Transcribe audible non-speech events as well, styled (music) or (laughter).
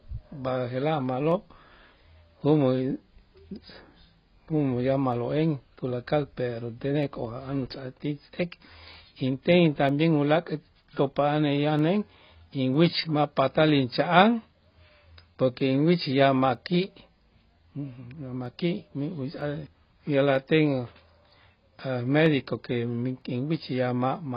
b'aje'laj ma'lo' (unintelligible) yan ma'lo'en tulakal pero intenej k'oja'an utz'aj ti tz'eek inten también ulaak' eto pa'anej yanen inwich ma' patal incha'an, porque inwich ya ma'ki' (hesitation) ya ma'ki' (unintelligible) ya'lajten a' medico que mi inwich ya ma'